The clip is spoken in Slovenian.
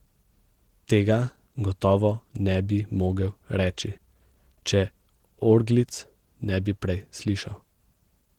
Tega gotovo ne bi mogel reči, če orglic ne bi prej slišal.